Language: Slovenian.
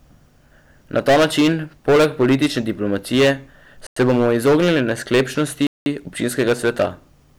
Na ta način, poleg politične diplomacije, se bomo izognili nesklepčnosti Občinskega sveta.